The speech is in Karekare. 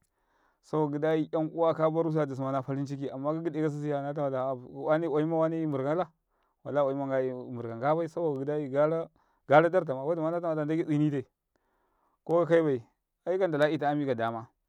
saboka gidai 'yan uwa kaba rusiya dusumana farin ciki, amma ka gide ka sisiya na tamada oyumma wanei mburkala, wallahi oyumma ngni mburka ngbai saboka gidai gara dan tama wadima natamada ndagai tsinte ko ka kai bai, aika ndala ita ami kadama.